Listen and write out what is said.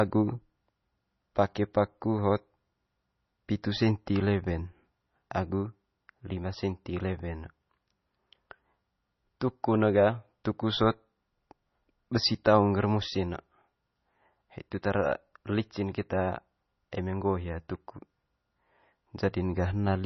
agu pake paku hot pitu senti lewe'n agu lima senti lewe'n ne. Tuku ne gah tuku sot besi taung ngger musi'n ne hitu tara licin keta eme nggo hia tuku, jadi'n gah hena